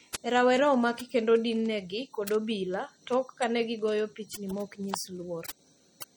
rawere omaki kendo odin negi kod obila tok kanegigoyo pichni maoknyis luor.